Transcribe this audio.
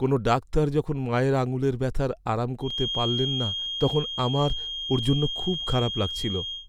কোনও ডাক্তার যখন মায়ের আঙুলের ব্যথার আরাম করতে পারলেন না, তখন আমার ওঁর জন্য খুব খারাপ লাগছিল।